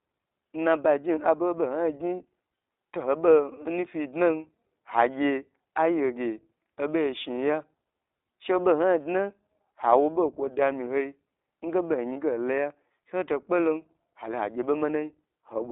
nnai jon aba ho bo ho yan sho to ho bo nnufi dna ha gya hayiho ge bo ho shirin ya she do ho dna awobo kwa dami ho nge boyi ge loya hoto kpelo halo haye ha gye bomanayi ho